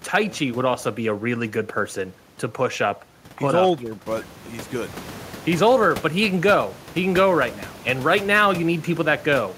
Taichi would also be a really good person to push up. He's up. older, but he's good. He's older, but he can go. He can go right now. And right now, you need people that go.